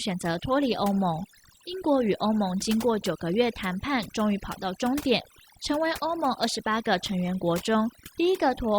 选择脱离欧盟。英国与欧盟经过九个月谈判，终于跑到终点，成为欧盟二十八个成员国中第一个脱